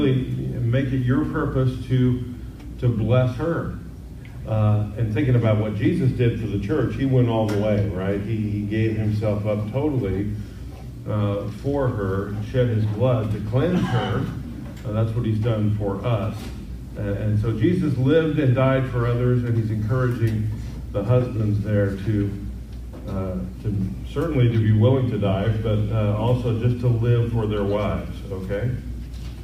really make it your purpose to, to bless her. Uh, and thinking about what Jesus did for the church, he went all the way, right? He, he gave himself up totally uh, for her, shed his blood to cleanse her. Uh, that's what he's done for us. and so Jesus lived and died for others, and he's encouraging the husbands there to, uh, to certainly to be willing to die, but uh, also just to live for their wives, okay?